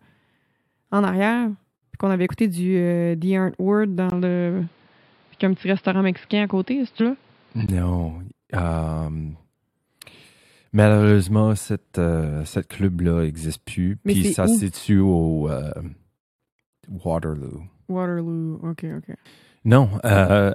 En arrière? Puis qu'on avait écouté du euh, The Art dans le. Puis qu'un petit restaurant mexicain à côté, est-ce tu là? Non. Euh, malheureusement, cette, euh, cette club-là n'existe plus. Puis ça se situe au Waterloo. Waterloo, OK, OK. Non, euh,